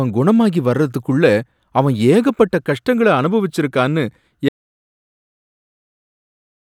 அவன் குணமாகி வரதுக்குள்ள அவன் ஏகப்பட்ட கஷ்டங்களை அனுபவிச்சிருக்கான்னு மனசொடைஞ்சு